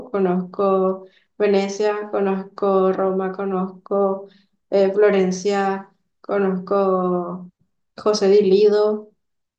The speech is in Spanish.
conozco Venecia, conozco Roma, conozco eh, Florencia, conozco José di Lido,